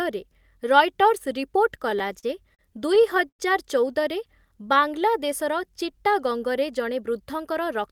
'Reuters' report କଲା ଯେ ଦୁଇହଜାର ଚଉଦରେ, ବାଂଲାଦେଶର ଚିଟ୍ଟାଗଙ୍ଗରେ ଜଣେ ବୃଦ୍ଧଙ୍କର